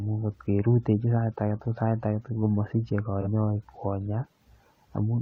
amun kot kerutechi sait agetukul sai8 agetukul komosiche konyoik Konya.